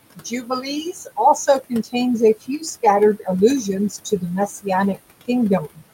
"Jubilees" also contains a few scattered allusions to the Messianic kingdom.